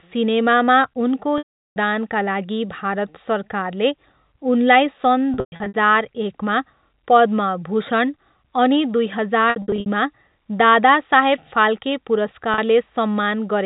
सिनेमामा उनको योगदानका लागि भारत सरकारले उनलाई सन् दुई हजार एकमा पद्मभूषण अनि दुई हजार दुईमा दादासाहेब फाल्के पुरस्कारले सम्मान